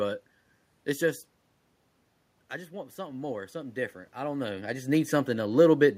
but it's just I just want something more, something different. I don't know. I just need something a little bit